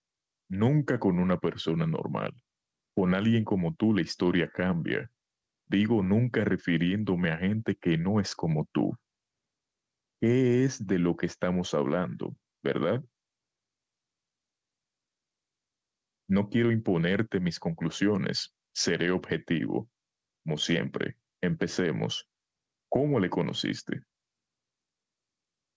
Nunca con una persona normal. Con alguien como tú la historia cambia. Digo nunca refiriéndome a gente que no es como tú. ¿Qué es de lo que estamos hablando, verdad? No quiero imponerte mis conclusiones. Seré objetivo, como siempre. Empecemos. ¿Cómo le conociste?